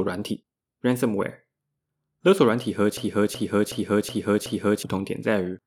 软体 （ransomware）。勒索软体和前不同点在于，